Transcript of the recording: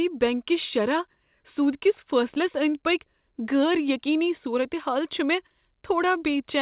bank کس شرح سود کس فٲصلس أنٛدۍ پٔکۍ غٲر یقینی صورتحال چھ مےٚ تھوڑا بےچین